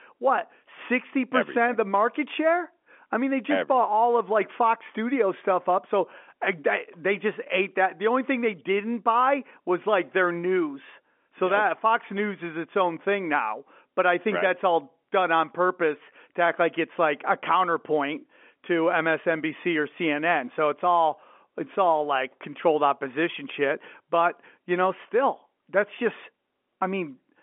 what sixty percent of the market share. I mean, they just Everything. bought all of like Fox Studio stuff up, so uh, they just ate that. The only thing they didn't buy was like their news. So yep. that Fox News is its own thing now, but I think right. that's all done on purpose to act like it's like a counterpoint to MSNBC or CNN. So it's all it's all like controlled opposition shit. But, you know, still, that's just, I mean,